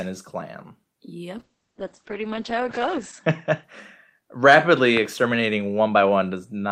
and his clan. Yep, that's pretty much how it goes. rapidly exterminating one by one does